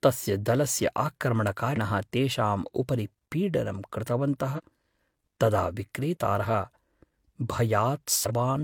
तस्य दलस्य आक्रमणकारिणः तेषाम् उपरि पीडनं कृतवन्तः तदा विक्रेतारः भयात् सर्वान्